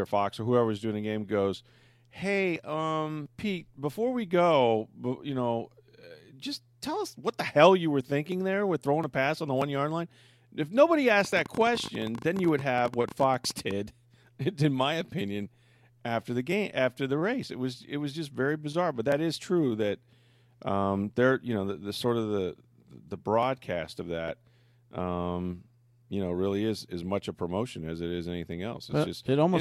Fox or whoever's doing the game goes, hey, um, Pete, before we go, you know, uh, just tell us what the hell you were thinking there with throwing a pass on the one yard line. If nobody asked that question, then you would have what Fox did, in my opinion, after the game, after the race. It was it was just very bizarre. But that is true that um, there, you know, the, the, sort of the the broadcast of that. Um, you know really is as much a promotion as it is anything else. It's just it almost